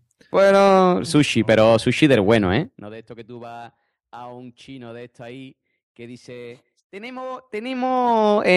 Bueno, sushi, pero sushi del bueno, ¿eh? No de esto que tú vas a un chino de esto ahí que dice: Tenemos, tenemos eh,